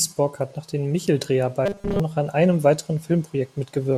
Wisborg hat nach den Michel-Dreharbeiten nur noch an einem weiteren Filmprojekt mitgewirkt.